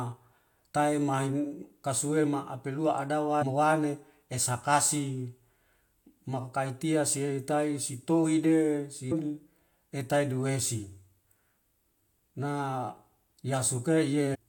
tai ma kasue ma apelua adawai mawane esakasi makai tiasi taisituide seheudi etai duwesi, na yasuke iele